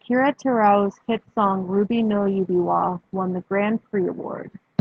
Akira Terao's hit song "Ruby no Yubiwa" won the Grand Prix award.